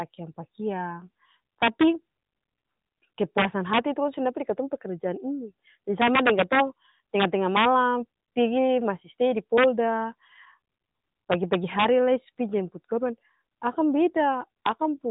pakiang-pakiang, tapi kepuasan hati tuh katong seng dapa dari katong pung pekerjaan ini, seng sama deng katong tenga-tenga malam, pigi masi stei di polda, pagi pagi hari lai su pi jemput korban, akang beda akang